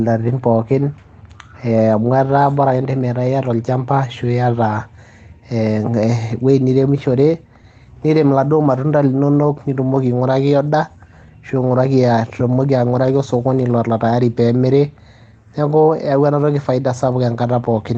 pookin amu etaa bora akeyie metaa iyata olchamba ashu iyata ewuiei niremishore . Nirem iladuo matunda linonok nitumoki ainguraki order ashu itumoki ainguraki osokoni lora taari pemiri, niaki eyawua ena toki faida sapuk enkata pookin.